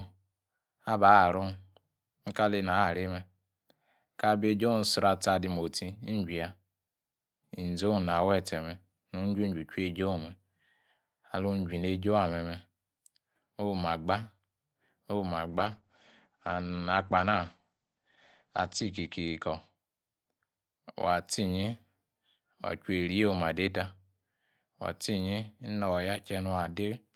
aba rune nkali na’ reme ’ ka’ baiejie isri awumotsi iywiya inzi- own na'wetseme nwi ijwijwi injwi ejei me’ abarome agba arome agba and akpo ana atsi- ikiko. wa tsinyi octwa eri omadeta. wa tsinyi oya'kiye nwa de